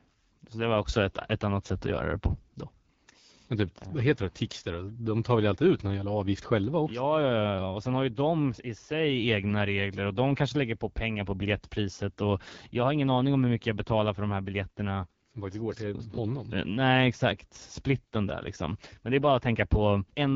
Så det var också ett, ett annat sätt att göra det på då. Men typ, eh. vad heter det, Tixter? De tar väl alltid ut någon jävla avgift själva också? Ja, ja, ja, och sen har ju de i sig egna regler och de kanske lägger på pengar på biljettpriset och jag har ingen aning om hur mycket jag betalar för de här biljetterna. Som faktiskt går till honom? Eh, nej, exakt. Splitten där liksom. Men det är bara att tänka på en,